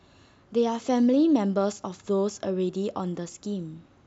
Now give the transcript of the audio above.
they are family members of those already on the scheme